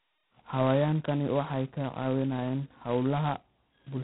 Xayawaankani waxay ka caawiyaan hawlaha